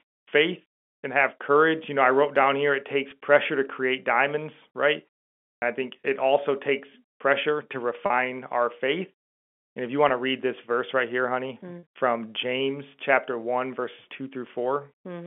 faith and have courage. You know, I wrote down here it takes pressure to create diamonds, right? I think it also takes pressure to refine our faith. And if you want to read this verse right here, honey, mm-hmm. from James chapter 1, verses 2 through 4. Mm-hmm.